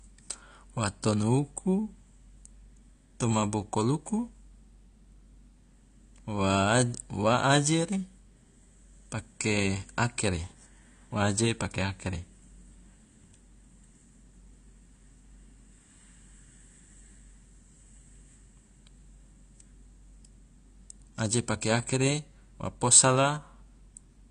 wa tono uku toma bokoluku wa aj- wa ajere pake akere, wa aje pake akere, aje pake akere wa posala